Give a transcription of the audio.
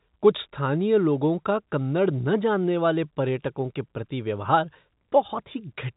कुछ स्थानीय लोगों का कन्नड़ न जानने वाले पर्यटकों के प्रति व्यवहार बहुत ही